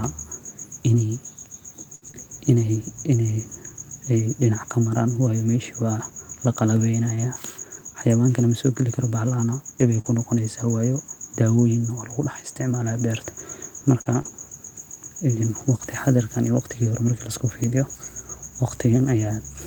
ineey dinac kamaraan waayo mesha waa laqalabeynayaa xayawanka neh masoogali karo bahalaha neh dib bey kunoqoneysaa wayo daawoyin neh waa lagudax isticmalaya berta marka waqti xaadhirka iyo waqtigii hore marki liskufiiriyo waqtigan ayaa